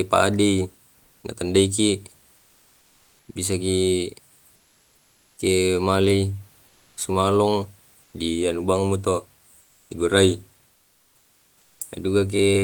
padei na tandaeki bisa ki ke malei sumalong di anu bang moto di gorai aduka ke